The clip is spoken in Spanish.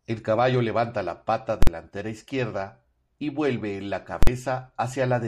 El caballo levanta la pata delantera izquierda y vuelve la cabeza hacia la